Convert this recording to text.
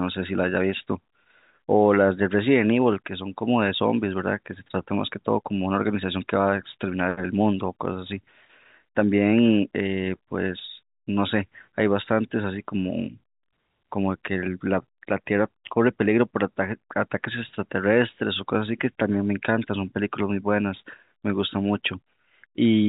no sé si la haya visto, o las de Resident Evil, que son como de zombies, ¿verdad? Que se trata más que todo como una organización que va a exterminar el mundo o cosas así. También, eh, pues, no sé, hay bastantes así como como que el- la, la Tierra corre peligro por ataque- ataques extraterrestres o cosas así que también me encantan, son películas muy buenas, me gusta mucho. Y